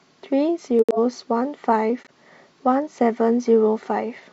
three zero one five one seven zero five